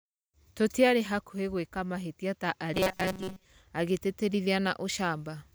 Tũtiarĩ hakuhe gwĩka mahĩtia ta arĩa angĩ, agĩtĩtĩrithia na ucamba.